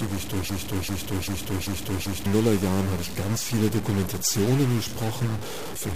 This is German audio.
zügig durchgelesen. Nullerjahren habe ich ganz viele Dokumentationen gesprochen für